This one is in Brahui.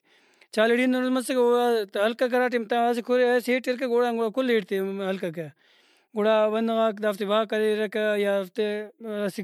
چالڑی ہندنوس مسکہ او ہلککہ ہرا ٹائم تہ اسہ کھرے اسہ ہیٹ ئے ہلککہ اوڑان گڑا کُلے ہیٹ تے ہلککہ گڑا بندغاک دافتے بہا کریرکہ یا دافتے اسہ